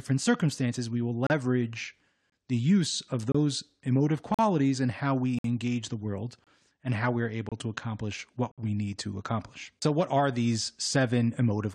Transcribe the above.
different circumstances, we will leverage the use of those emotive qualities and how we engage the world and how we're able to accomplish what we need to accomplish. So, what are these seven emotive